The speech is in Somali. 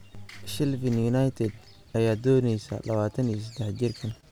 Sheffield United ayaa dooneysa 23 jirkaan.